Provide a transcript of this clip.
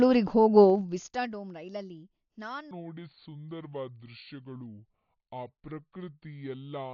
ಮಂಗ್ಳೂರಿಗ್ ಹೋಗೋ ವಿಸ್ಟಾಡೋಮ್ ರೈಲಲ್ಲಿ ನಾನ್ ನೋಡಿದ್ ಸುಂದರ್ವಾದ್‌ ದೃಶ್ಯಗಳು, ಆ ಪ್ರಕೃತಿ ಎಲ್ಲ